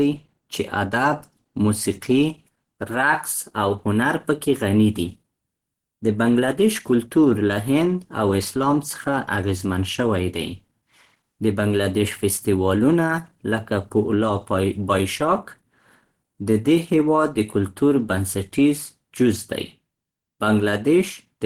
چې ادب، موسیقي، رقص او هنر په کې غني دی. د بنګله دېش کلتور له هند او اسلام څخه اغیزمن شوی دی. د بنګله دېش فستیوالونه لکه پوئلا پا- بایشاک د دې هېواد د کلتور بنسټیز جز دی. بنګله دېش